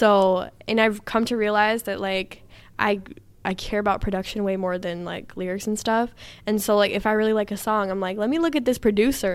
So, and I've come to realize that like I I care about production way more than like lyrics and stuff. And so like if I really like a song, I'm like, let me look at this producer